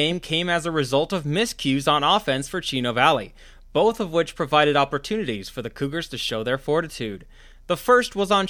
game came as a result of miscues on offense for Chino Valley, both of which provided opportunities for the Cougars to show their fortitude. The first was on